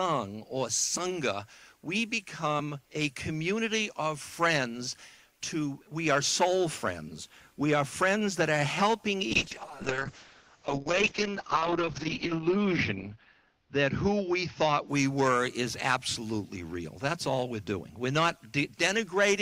or sangha. We become a community of friends to, we are soul friends. We are friends that are helping each other awaken out of the illusion that who we thought we were is absolutely real. That's all we're doing. We're not de denigrating